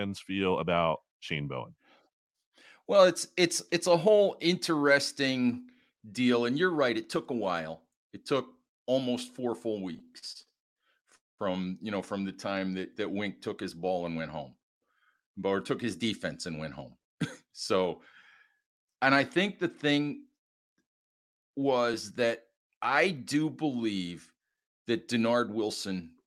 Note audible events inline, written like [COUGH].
fans feel about Shane Bowen? Well, it's it's it's a whole interesting deal, and you're right. It took a while. It took almost four full weeks from you know from the time that that Wink took his ball and went home, or took his defense and went home. [LAUGHS] so, and I think the thing was that I do believe that Dennard Wilson